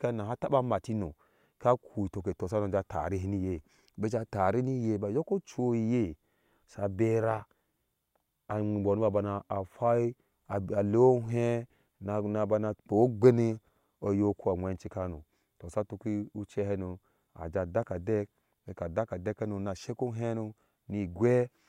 aneha taba maati matii no ka kui toko tosahano ja tarihe ni iye bija tariha niye ba yɔk ocu iye sa bera an mbonona bana ahiwai aale ohɛi na nana bana akpe ogbene eye uku aŋwɛnchika hano to sa tuki ucɛ hano aja daka adɛk bika adaka adɛ hano na sheko ohɛi hano ni igwɛ.